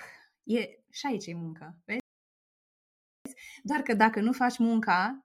e... Și aici e muncă, vezi? Doar că dacă nu faci munca,